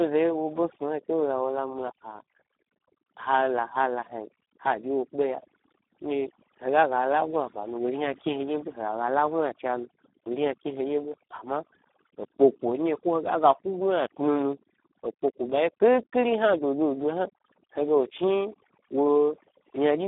ye woɓe snu hen he ke lo la wo la mula a-ha la hala hnan ha de wo kpe yan, ndye hega ga la gnus ba nu wori hna ke he ɗye be, hega ga la gnu yna dis nu wori hna ke he ɗye ɓe amma, he kpeko nɗye ko hega ga ku gnu yna tnu nu be kpeko ɓaɗye khikhiri-hna do do do hna hega lo chni wo yna ɗyi